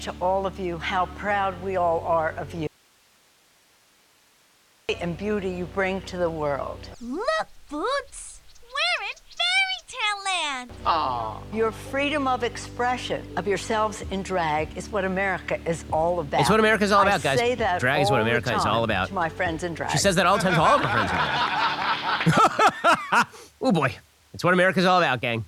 to all of you how proud we all are of you. and beauty you bring to the world. Look, Boots, we're in fairy tale land. Aww. Your freedom of expression of yourselves in drag is what America is all about. It's what America is all about, guys. say that drag is what America is all about. To my friends in drag. She says that all the time to all of her friends. oh boy, it's what America is all about, gang.